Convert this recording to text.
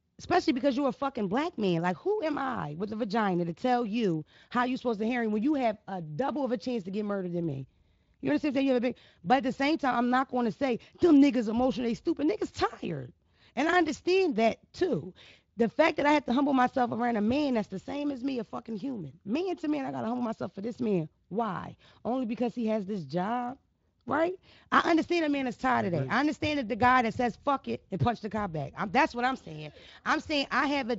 especially because you're a fucking black man. Like, who am I with a vagina to tell you how you're supposed to handle when you have a double of a chance to get murdered than me? You understand what I'm saying? You have a big, but at the same time, I'm not going to say them niggas emotional, they stupid. Niggas tired, and I understand that too. The fact that I have to humble myself around a man that's the same as me, a fucking human, man to man, I gotta humble myself for this man. Why? Only because he has this job right? I understand a man is tired of that. Right. I understand that the guy that says fuck it and punch the cop back. I'm, that's what I'm saying. I'm saying I have a